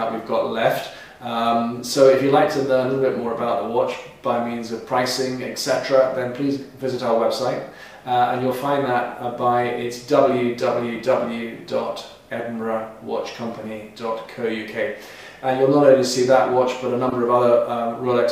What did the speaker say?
fact we've got left. Um, so if you'd like to learn a little bit more about the watch by means of pricing, etc., then please visit our website. Uh, and you'll find that uh, by its www.edinburghwatchcompany.co.uk. And uh, you'll not only see that watch, but a number of other um, Rolexes